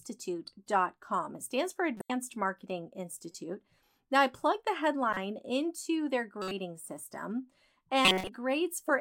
aminstitute.com. It stands for Advanced Marketing Institute. Now I plug the headline into their grading system and it grades for